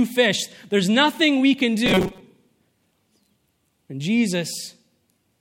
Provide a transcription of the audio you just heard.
fish. There's nothing we can do. And Jesus